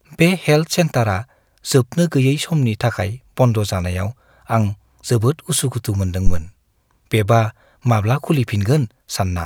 बे हेल्थ सेन्टारआ जोबनो गैयै समनि थाखाय बन्द जानायाव आं जोबोद उसु-खुथु मोनदोंमोन, बेबा माब्ला खुलि फिनगोन सानना।